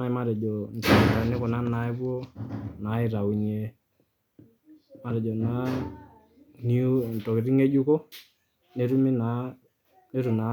naai kuna naapuo aitayunye matejo naa intokiting ng'ejuko netumi naanetum naa